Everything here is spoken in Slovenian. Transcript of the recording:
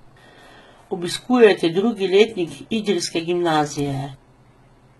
Obiskujete drugi letnik idrijske gimnazije.